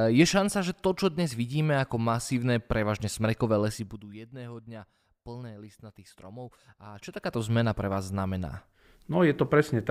je šanca, že to, čo dnes vidíme ako masívne, prevažne smrekové lesy, budú jedného dňa plné listnatých stromov. A čo takáto zmena pre vás znamená? No je to presne